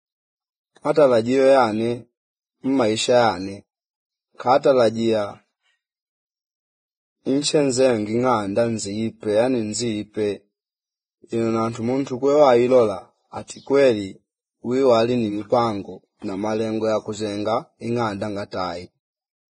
Hata lajie yoyani mmaisha yani katalajia umsheze nginga anda nziyepe yani nziipe inona tumuntu kwe wailola ati kweli uyu ali ni mipango na malengo ya kuzenga inganda ngatai